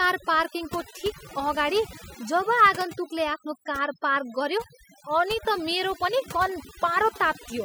Car पार्किङको ठिक अगाडि जब आगन्तुकले आफ्नो कार पार्क गऱ्यो अनि त मेरो पनि कन्पारो तात्तियो।